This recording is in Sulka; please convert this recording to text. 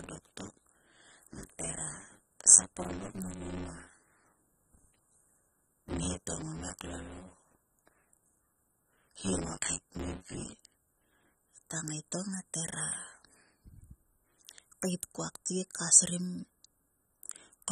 dok tok. ngat heva sap orom dok ngai ma mhe to ngoma ngai lol o hi ngo khek kmivie ngota ngai to ngat heva kait kua ktiek ka srim.